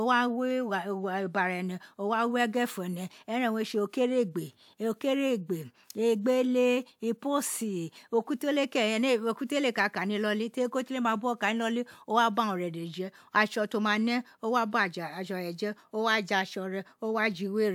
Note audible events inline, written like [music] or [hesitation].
wa wi eribara re o wa wi egere fun ene eren we tsitsi eri egbe eke regbe, egbele iposi ekutele keren eni [hesitation] ekutele ee ka kani iloli ten ekutele ma buwo kani, loli o wa ba anem ne dede je atso ti wo ma ne, o oa ba atso re je, owa je atso re o wa je we